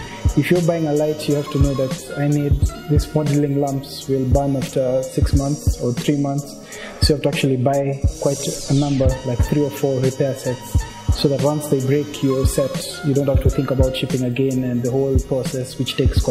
if you're buying a light, you have to know that I need these modeling lamps will burn after six months or three months. So you have to actually buy quite a number, like three or four repair sets, so that once they break your set, you don't have to think about shipping again and the whole process, which takes